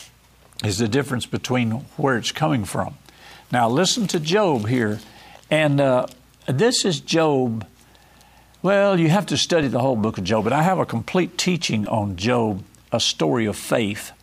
is the difference between where it's coming from. Now listen to Job here. And uh, this is Job. Well, you have to study the whole book of Job, but I have a complete teaching on Job, a story of faith